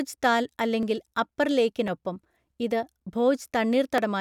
താൽ അല്ലെങ്കിൽ അപ്പർ ലേക്കിനൊപ്പം, ഇത് ഭോജ് തണ്ണീർത്തടമായി